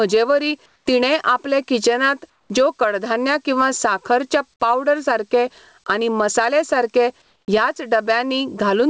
म्हजेवरी तिणेंय आपले किचनांत ज्यो कडधान्यां किंवां साखर च्या पावडर सारके आनी मसाले सारके ह्याच डब्यांनी घालून